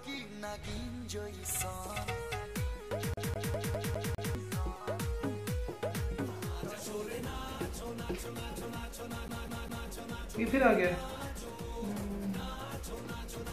ये फिर आ गया